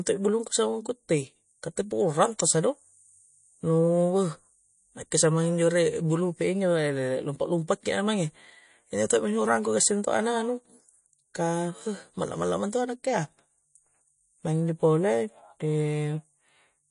to' bulung ku sa'ngukutte', kah tte' porangtta'sado' nu' beh' nakke sammaing'njo re' bupupe' injo elele lompa'-lompakki a' mange' e' te' mi urangku gassing to' na anu' kah malla'-malla' minto'a nakke'a maeng injo pole e'